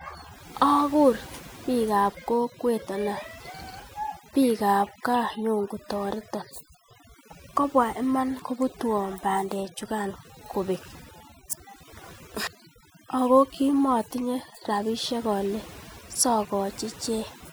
agur biikab koket ana biikab gaa konyo ko toreton, kobwa iman konyo kobutwon bandechukan kobek ago kimotinye rabishek ole siogochi ichek